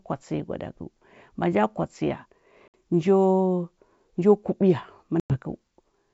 kwatsi ya gwadagəu manja kwatsiya, njo kuɓiya mənakəu